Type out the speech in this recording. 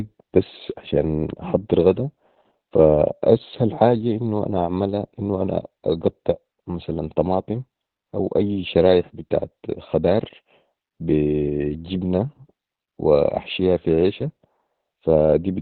بس عشان احضر غدا فاسهل حاجه انو أنا اعملا اقطع مثلا طماطم او أي شرائح بتاعت خضار بي جبنه واحشيها في عيشه فا دي